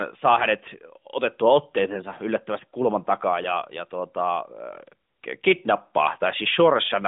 saa hänet otettua otteeseensa yllättävästi kulman takaa ja, ja tuota, äh, kidnappaa, tai siis Shorsha